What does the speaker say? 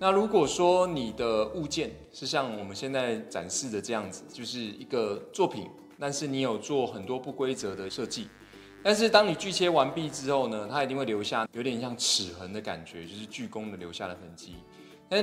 那如果说你的物件是像我们现在展示的这样子，就是一个作品，但是你有做很多不规则的设计，但是当你锯切完毕之后呢，它一定会留下有点像齿痕的感觉，就是锯工的留下的痕迹。但是